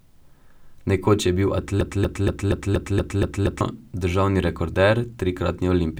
Nekoč je bil atlet, državni rekorder, trikratni